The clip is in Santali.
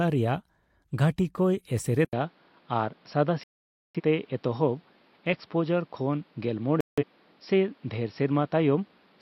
ᱨᱮᱭᱟᱜ ᱜᱷᱟᱴᱤ ᱠᱚᱭ ᱮᱥᱮᱨ ᱮᱫᱟ ᱟᱨ ᱥᱟᱫᱟᱥᱤᱫᱟᱹ ᱞᱮᱠᱟᱛᱮ ᱮᱛᱚᱦᱚᱵ ᱮᱠᱥᱯᱳᱡᱟᱨ ᱠᱷᱚᱱ ᱜᱮᱞ ᱢᱚᱲᱮ ᱥᱮ ᱫᱷᱮᱨ ᱥᱮᱨᱢᱟ ᱛᱟᱭᱚᱢ